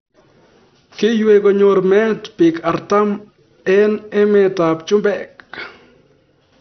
Kiywei konyor meet biik artam eng emet ab chumbek